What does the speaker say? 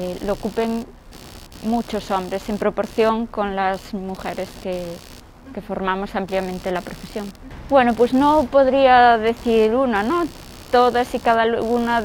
lo ocupen muchos hombres en proporción con las mujeres que, que formamos ampliamente la profesión. Bueno, pues no podría decir una, ¿no? todas y cada una